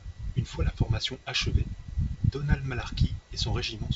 Une fois la formation achevée, Donald Malarkey et son régiment